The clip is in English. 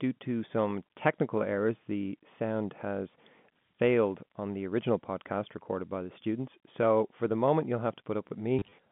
due to some technical errors, the sound has failed on the original podcast recorded by the students. So, for the moment, you'll have to put up with me.